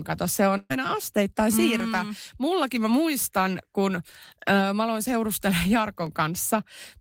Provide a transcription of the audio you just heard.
Kato, se on aina asteittain mm. siirrytä. Mm. Mullakin mä muistan, kun ö, mä aloin seurustella Jarkon kanssa.